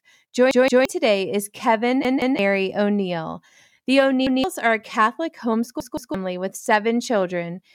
Joining me today is Kevin and Mary O'Neill. The O'Neills are a Catholic homeschool family with seven children.